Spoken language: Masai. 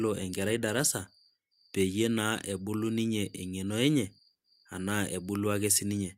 elo enkerai darasa peyie naa ebulu ninye engeno enye anaa ebulu ake sininye